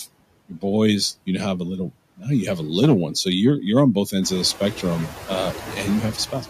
your boys, you have a little, now you have a little one. So you're, you're on both ends of the spectrum, uh, and you have a spouse.